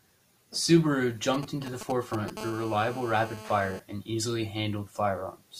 Seburo jumped into the forefront through reliable rapid fire and easily handled firearms.